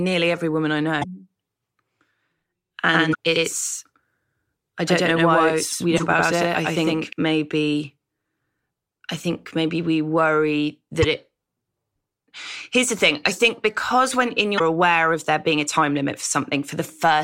nearly every woman I know. Mm-hmm. And it's, I don't know why it's, we about it. I think maybe, I think maybe we worry that it, Here's the thing. I think because when in your aware of there being a time limit for something for the first